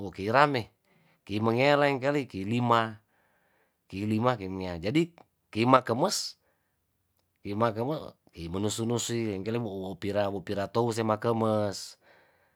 wo kei rame kei mengea lengkali kei lima, kei lima kenea jadi kima kemes ki menusu nusu lengkali wopira wopira tou se makemes